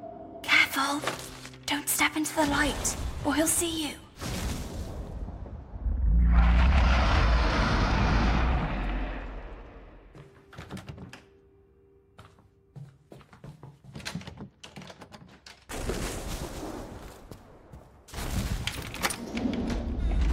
Carl, don't step into the light, or he'll see you.